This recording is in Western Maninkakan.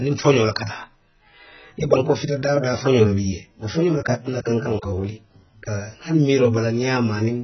aniŋ foňoo le ka taa. I ye bankoo fita daa woo daa. foňoo le bi jee, wo foňoo le ka a tinna kankaŋo ka wuli, haa, a. hani miiroo bala. niŋ i ye a maa niŋ